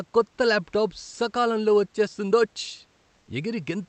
కొత్త లాప్టాప్ సకాలంలో వచ్చేస్తుందోచ్! ఎగిరి